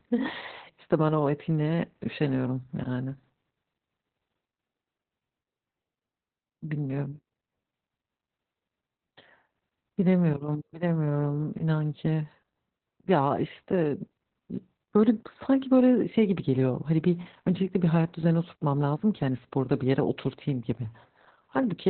işte ben o etkinliğe üşeniyorum yani. Bilmiyorum. Bilemiyorum. Bilemiyorum. İnan ki. Ya işte böyle sanki böyle şey gibi geliyor. Hani bir öncelikle bir hayat düzeni oturtmam lazım ki hani sporda bir yere oturtayım gibi. Halbuki